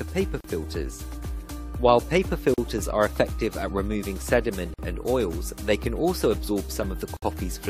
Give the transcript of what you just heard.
of paper filters. While paper filters are effective at removing sediment and oils, they can also absorb some of the coffee's